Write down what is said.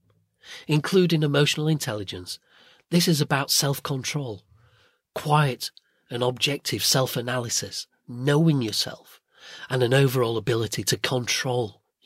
including emotional intelligence, this is about self control, quiet and objective self analysis, knowing yourself, and an overall ability to control